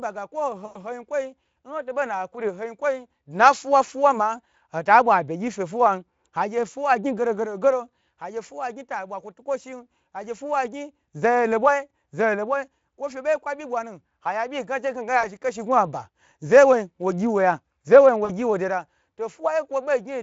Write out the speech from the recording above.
ba tun nho nnho yin kwoi, nhoto bo na hakuri nhoyi kwoyi dna fawa fiwa ma hota bwa abge gyi n fefuwan, hagye fiwa gyn goro goro goro agyi fiwa gyn ta abwa kwo tukwo shin agye fuwa gyn zeyelo bwa zeye lo bwai kwo fe bokwa byi bwanu agye byi ga je gaga yi ya zhi n gunaba zeye woyi wogyi wo ya zeye woyi wogye wo dida, to fiwa kwo bo gni n